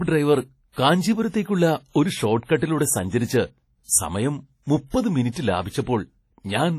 driver കാഞ്ചീപുരത്തേക്കുള്ള ഒരു short കട്ടിലൂടെ സഞ്ചരിച്ച് സമയം മുപ്പത് മിനിറ്റ് ലാഭിച്ചപ്പോൾ ഞാൻ